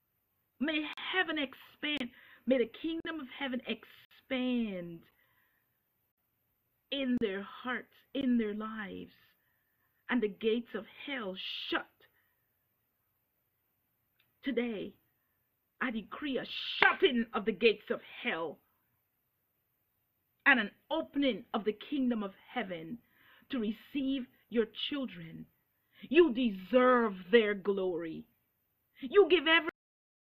May heaven expand. May the kingdom of heaven expand in their hearts, in their lives, and the gates of hell shut. Today, I decree a shutting of the gates of hell and an opening of the kingdom of heaven to receive your children. You deserve their glory. You give everything